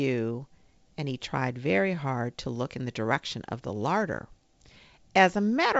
you, and he tried very hard to look in the direction of the larder. As a matter